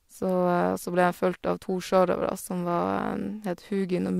så Og så ble dem fulgt av to sjørøvere som var het Hugin og